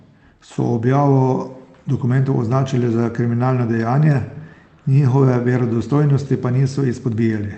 so objavo dokumentov označili za kriminalno dejanje, njihove verodostojnosti pa niso izpodbijali.